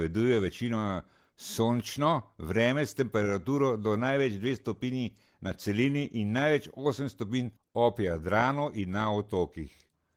napovedujejo večinoma sončno vreme s temperaturo do največ dve stopinji na celini in največ osem stopinj ob Jadranu in na otokih.